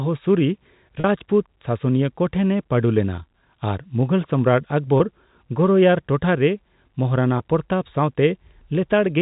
ᱥᱩᱨᱤ ᱨᱟᱡᱽᱯᱩᱛ ᱥᱟᱥᱚᱱᱤᱭᱟᱹ ᱠᱚ ᱴᱷᱮᱱᱮ ᱯᱟᱸᱰᱩ ᱞᱮᱱᱟ ᱟᱨ ᱢᱩᱜᱷᱚᱞ ᱥᱚᱢᱨᱟᱴ ᱟᱠᱵᱚᱨ ᱜᱳᱨᱚᱭᱟᱨ ᱴᱚᱴᱷᱟᱨᱮ ᱢᱚᱦᱟᱨᱟᱱᱟ ᱯᱚᱨᱚᱛᱟᱯ ᱥᱟᱣᱛᱮ ᱞᱮᱛᱟᱲᱜᱮᱭ